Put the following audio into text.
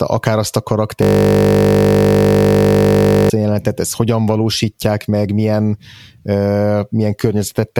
akár azt a karaktert, a jelenetet, ezt hogyan valósítják meg, milyen, uh, milyen környezetet